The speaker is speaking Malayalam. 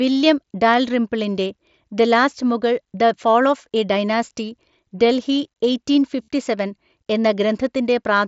വില്യം ഡാൽറിംപിളിന്‍റെ 'the last Mughal the fall of a dynasty, Delhi eighteen‍ fifty seven‍' എന്ന ഗ്രന്ഥത്തിന്‍റെ